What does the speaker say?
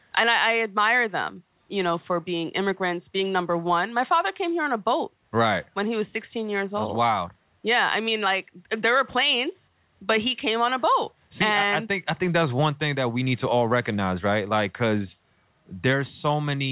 and I, I admire them, you know, for being immigrants, being number one. My father came here on a boat. Right. When he was 16 years old. That's wild. Yeah, I mean, like there were planes, but he came on a boat. See, and- I, I, think I think that's one thing that we need to all recognize, right? Like, because there's so many